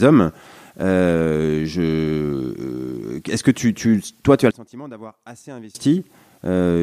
hommes. Euh, est-ce que tu, tu, toi, tu as le sentiment d'avoir assez investi chez